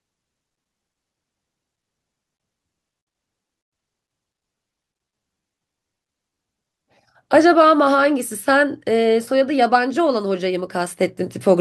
Acaba ama hangisi? Sen e, soyadı yabancı olan hocayı mı kastettin tipografi